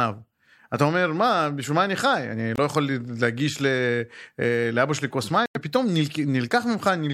אתה אומר, מה, בשביל מה אני חי? אני לא יכול להגיש ל... אה, לאבא שלי כוס מים, ופתאום נלק... נלקח ממך,